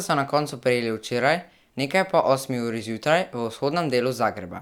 so na koncu prijeli včeraj, nekaj po osmi uri zjutraj, v vzhodnem delu Zagreba.